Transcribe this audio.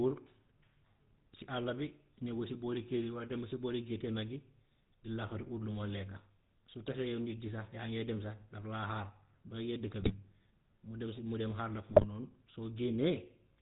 wër si àll bi, ñëw ba si boori kër yi waa dem ba si boori gétt nag yi di làqatu ut lu mu lekka. Su taasee yow nit ki sax yaa ngee dem sax daf laa xaar, beneen dëkk bi, mu dem si mu dem xaar la foofu noonu soo génnee